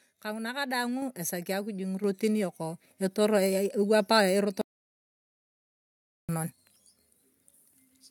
ka ng'una kadaang'u esaki akuju ng'irotin yok etoro ewapa edot aronon eeeig